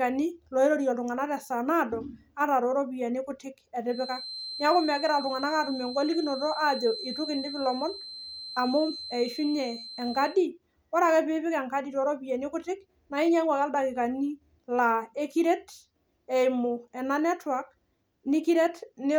oirorie iltung'anak tesaa naado ata tooropiyiani kutik etipika neeku megira iltung'anak atuum engolikinoto ajoo eitu kiindip ilomon amu eishunye enkadi ore ake pee ipik enkadi tooropiyani kutik naa inyang'u ake ildaikani laa ekiret eimu ena network nikiret